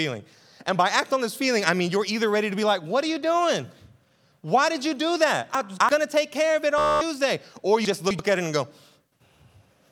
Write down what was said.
feeling. And by act on this feeling, I mean you're either ready to be like, what are you doing? Why did you do that? I was gonna take care of it on Tuesday. Or you just look at it and go,